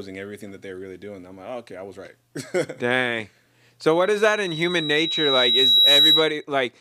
everything that they're really doing. I'm like, oh, okay, I was right. Dang. So what is that in human nature? Like, is everybody like,